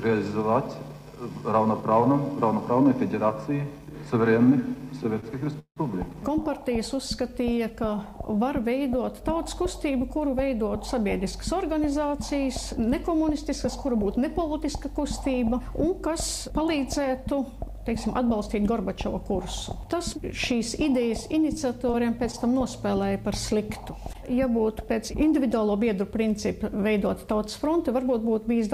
реализовать равноправном, равноправной федерации suverēnnych Sovietskih Respublik. Kompartijas uzskatīja, ka var veidot tautas kustību, kuru veidot sabiedriskas organizācijas, nekomunistiskas, kura būtu nepolitiska kustība un kas palīdzētu teiksim, atbalstīt Gorbačova kursu. Tas šīs idejas iniciatoriem pēc tam nospēlēja par sliktu. Ja būtu pēc individuālo biedru principa veidot tautas fronti, varbūt būtu bijis